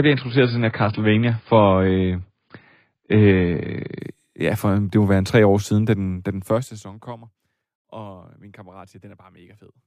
bliver introduceret til den her Castlevania for øh, øh, ja, for det må være en tre år siden, da den, da den første sæson kommer. Og min kammerat siger, at den er bare mega fed.